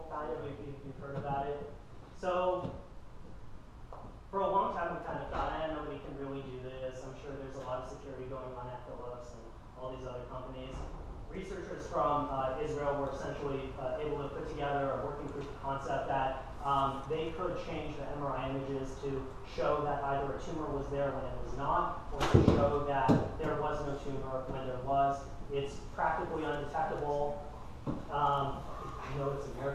kind of, you've, you've heard about it. So for a long time, we kind of thought, eh, nobody can really do this. I'm sure there's a lot of security going on at Philips and all these other companies. Researchers from uh, Israel were essentially uh, able to put together a working proof of concept that um, they could change the MRI images to show that either a tumor was there when it was not, or to show that there was no tumor when there was. It's practically undetectable. Um, I know it's a miracle.